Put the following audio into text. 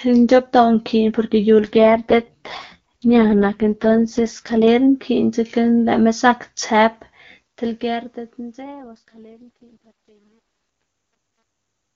nc̲h̲oꞌbdoꞌ nkiꞌn porke yu lger diꞌt ña nak entonses skaler nkiꞌn, dzekna lëꞌma zak tsëp ti lger diꞌt ndzeꞌb o skaler nkiꞌn par c̲h̲eyma a sti lger gia.